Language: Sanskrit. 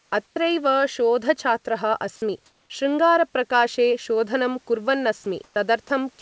अत्रैव शोधछात्रः अस्मि शृङ्गारप्रकाशे शोधनं कुर्वन्नस्मि तदर्थं